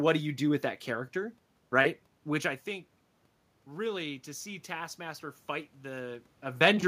what do you do with that character, right? Which I think really to see Taskmaster fight the Avengers